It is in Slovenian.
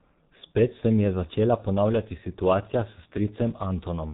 Spet se mi je začela ponavljati situacija s stricem Antonom.